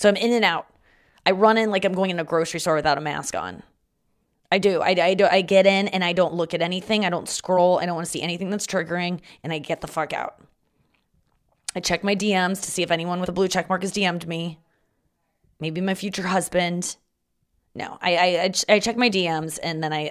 So I'm in and out. I run in like I'm going in a grocery store without a mask on. I do. I, I do. I get in and I don't look at anything. I don't scroll. I don't want to see anything that's triggering, and I get the fuck out. I check my DMs to see if anyone with a blue check mark has DM'd me. Maybe my future husband. No, I I, I check my DMs and then I,